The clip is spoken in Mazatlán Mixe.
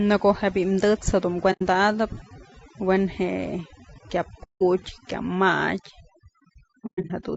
Në ko'o bi'i tët's jëdun kuenda'atëpwe'en je'e kya putyë kya madyë we'en jedun